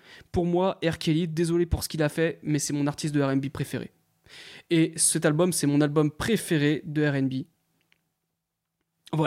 Pour moi, R. Kelly, désolé pour ce qu'il a fait, mais c'est mon artiste de RB préféré. Et cet album, c'est mon album préféré de RB.